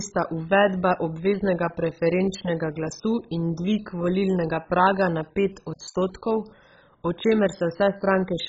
sta uvedba obveznega preferenčnega glasu in dvig volilnega praga na pet odstotkov, o čemer se vse stranke